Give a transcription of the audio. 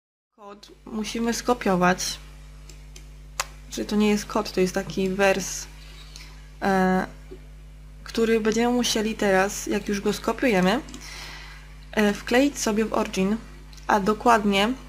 ten kod musimy skopiować. Czyli to nie jest kod, to jest taki wers który będziemy musieli teraz, jak już go skopiujemy, e, wkleić sobie w Origin, a dokładnie